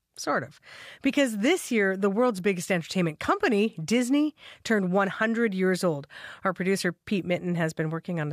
Sort of. Because this year, the world's biggest entertainment company, Disney, turned 100 years old. Our producer, Pete Mitton, has been working on a